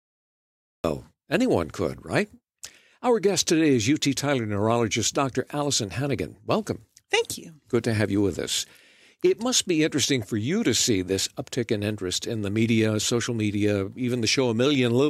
affected, well, anyone could, right? Our guest today is UT Tyler neurologist Dr. Allison Hennigan. Welcome. Thank you. Good to have you with us. It must be interesting for you to see this uptick in interest in the media, social media, even the show A Million Little